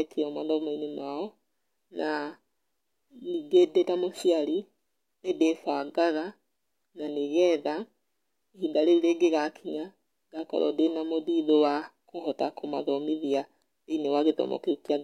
kĩo mathomoinĩ mao, na, ningĩ ndĩta mũciari, nĩndĩbangaga, na nĩgetha, ihinda rĩu rĩngĩgakinya, ngakorũo ndĩna mũthithũ wa, kũhota kũmathomithia, thĩini wa gĩthomo kĩũ kĩa